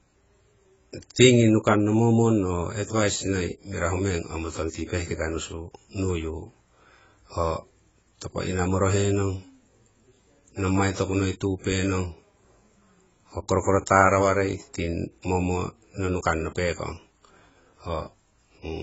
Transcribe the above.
tingi nukanno momonno ho advise noi mirahu meng omutong ti pehkita nusu nuyu ho inamorohenong, nommai toku noi tupenong, ho korokoro tarawarei tii momonno nukano pekong, ho